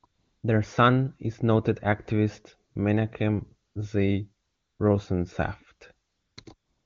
Their son is noted activist Menachem Z. Rosensaft.